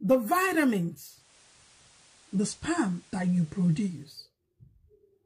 the vitamins, the sperm that you produce.